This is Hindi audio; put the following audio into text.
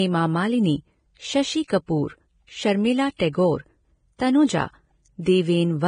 हेमा मालिनी, शशि कपूर, शर्मिला टैगोर, तनुजा, देवेन